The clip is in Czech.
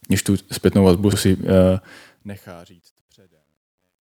když tu zpětnou vazbu si uh, nechá říct předem, než